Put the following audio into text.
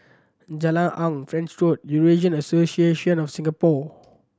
Jalan Awang French Road Eurasian Association of Singapore